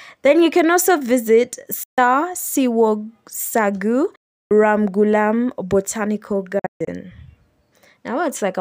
Then you can also visit Sir Seewoosagur Ramgoolam Botanical Garden. Now it's like a